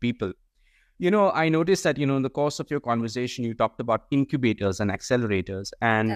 people. You know, I noticed that you know in the course of your conversation, you talked about incubators and accelerators. And